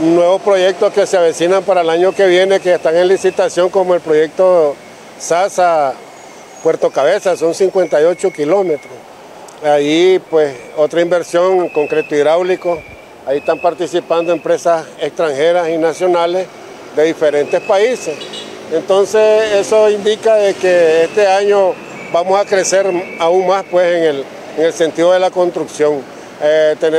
nuevos proyectos que se avecinan para el año que viene que están en licitación como el proyecto Sasa Puerto Cabeza, son 58 kilómetros. Ahí pues otra inversión, en concreto hidráulico, ahí están participando empresas extranjeras y nacionales de diferentes países. Entonces eso indica de que este año vamos a crecer aún más pues, en, el, sentido de la construcción. Eh,